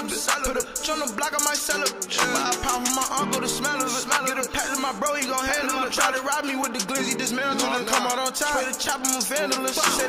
Put a bitch on the block, I might sell it. But I pop with my uncle to smell of it. Get a pack to my bro, he gon' handle it. Try to rob me with the glizzy, dismantle it. Come out on top. Spray to chop, him am a vandalist. She said